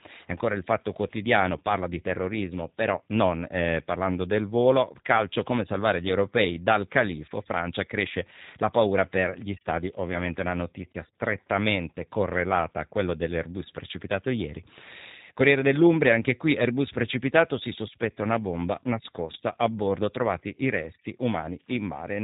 E Ancora il fatto quotidiano parla di terrorismo, però non eh, parlando del volo. Calcio, come salvare gli europei dal califo, Francia cresce la paura per gli stadi. Ovviamente una notizia strettamente correlata a quello dell'Airbus precipitato ieri. Corriere dell'Umbria, anche qui Airbus precipitato, si sospetta una bomba nascosta a bordo, trovati i resti umani in mare.